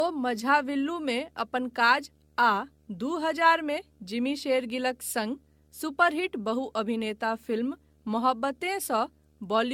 मझाविल्लुमे अपन काज आ दू हजार मे जिमी शेरगिलक सङ्ग सुपर हिट बहु अभिनेता फिल्म मोहब्बतें सँ